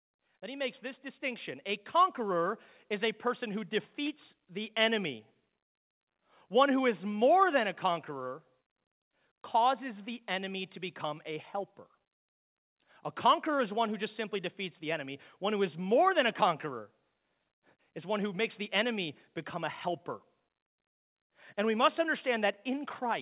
Then he makes this distinction a conqueror is a person who defeats the enemy, one who is more than a conqueror causes the enemy to become a helper. A conqueror is one who just simply defeats the enemy. One who is more than a conqueror is one who makes the enemy become a helper. And we must understand that in